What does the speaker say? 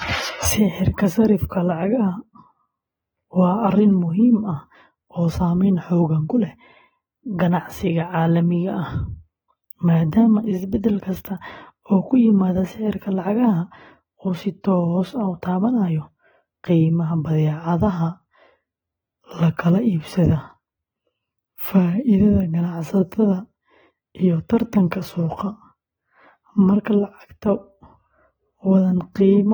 Sicirka sarrifka lacagaha waa arrin muhiim ah oo saameyn xooggan ku leh ganacsiga caalamiga ah, maadaama isbedel kasta oo ku yimaada sicirka lacagaha uu si toos ah u taabanayo qiimaha badeecadaha la kala iibsado, faa’iidada ganacsatada, iyo tartanka suuqa. Marka lacagta waddan